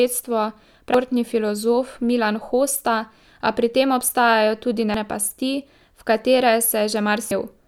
sredstvo, športni filozof Milan Hosta, a pri tem obstajajo tudi pasti, v katere se je že marsikdo ujel,